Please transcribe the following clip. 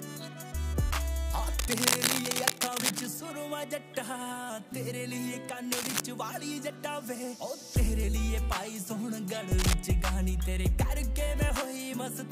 ਤੇਰੇ ਲਈ ਅੱਖਾਂ ਵਿੱਚ ਸੁਰਮਾ ਜੱਟਾ ਤੇਰੇ ਲਈ ਕੰਨ ਵਿੱਚ ਵਾਲੀ ਜੱਟਾ ਵੇ ਓ ਤੇਰੇ ਲਈ ਪਾਈ ਸੋਹਣ ਗੜ ਵਿੱਚ ਗਾਣੀ ਤੇਰੇ ਕਰਕੇ ਮੈਂ ਹੋਈ ਮਸਤਾਨੀ